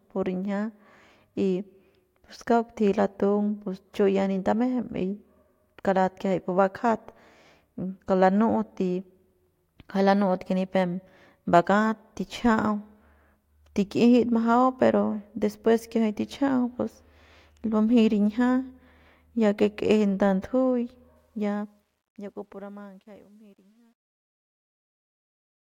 pur rinjia y pus kauk tiji latung pus chu ya nin tamejem y karat kiajay pu bakjat kauk lanu'ut y kauk lanu'ut que nipem mbakat tichajau tik'ijit majau pero despues kiajay tichajau pus bumjey rinjia ya que k'eje nda ndujuy ya ya kujupu rama kiajay bumjey rinjia